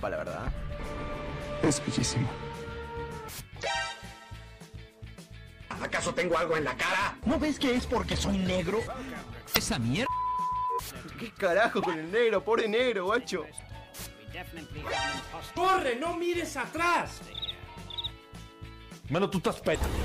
la verdad. Es bellísimo. ¿Acaso tengo algo en la cara? ¿No ves que es porque soy negro? esa mierda? ¿Qué carajo con el negro? Pobre negro, guacho. ¡Corre! ¡No mires atrás! Mano, tú estás pen...